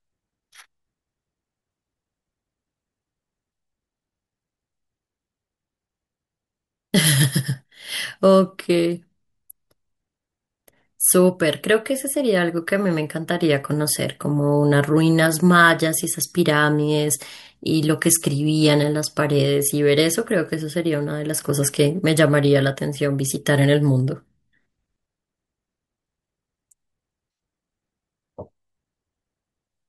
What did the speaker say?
Ok. Súper, creo que ese sería algo que a mí me encantaría conocer, como unas ruinas mayas y esas pirámides y lo que escribían en las paredes y ver eso, creo que eso sería una de las cosas que me llamaría la atención visitar en el mundo.